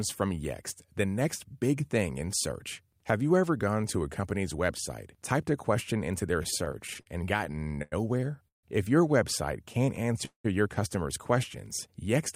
from Yext, the next big thing in search. Have you ever gone to a company's website, typed a question into their search, and gotten nowhere? If your website can't answer your customers' questions, Yext